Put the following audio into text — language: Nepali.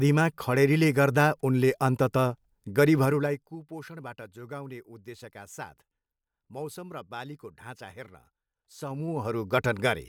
खडेरीले गर्दा उनले अन्ततः गरिबहरूलाई कुपोषणबाट जोगाउने उद्देश्यका साथ मौसम र बालीको ढाँचा हेर्न समूहहरू गठन गरे।